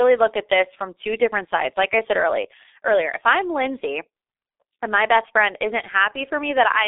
really look at this from two different sides. Like I said early, earlier, if I'm Lindsay and my best friend isn't happy for me that I'm